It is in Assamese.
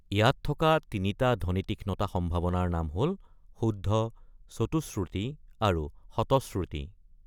ইয়াত থকা তিনিটা ধ্বনিতীক্ষ্ণতা সম্ভাৱনাৰ নাম হ’ল, শুদ্ধ, চতুশ্ৰুতি, আৰু শতশ্ৰুতি।